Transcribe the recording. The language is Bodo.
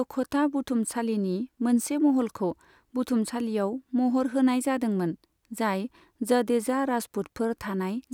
लखोटा बुथुमसालिनि मोनसे महलखौ बुथुमसालियाव महर होनाय जादोंमोन, जाय जडेजा राजपुतफोर थानाय